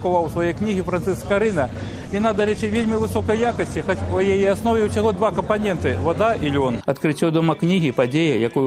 друкаваў свае кнігі францыск карына і надо рэчы вельмі высокай якасці хоць у яе аснове ўсяго два кампаненты вода і лён адкрыццё дома кнігі падзея якую